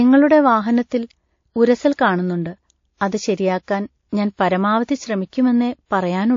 നിങ്ങളുടെ വാഹനത്തിൽ ഉരസല്‍ കാണുന്നുണ്ട്; അത് ശരിയാക്കാൻ ഞാൻ പരമാവധി ശ്രമിക്കുമെന്നേ പറയാനുള്ളൂ.